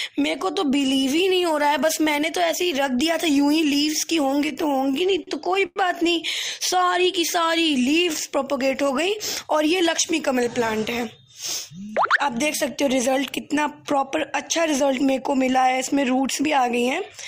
मेरे को तो बिलीव ही नहीं हो रहा है बस मैंने तो ऐसे ही रख दिया था यूं ही लीव्स की होंगी तो होंगी नहीं तो कोई बात नहीं सारी की सारी लीव्स प्रोपोगेट हो गई और ये लक्ष्मी कमल प्लांट है आप देख सकते हो रिज़ल्ट कितना प्रॉपर अच्छा रिज़ल्ट मेरे को मिला है इसमें रूट्स भी आ गई हैं